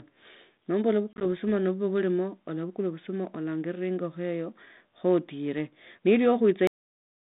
nomba ulabukula busuma niba bulimo olabukua busumu ulangile ingokho eyo kho nitile nili yakhuecha